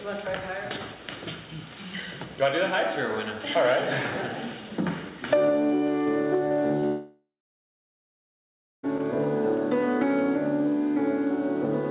You want to try higher? You want to do that high chair why All right.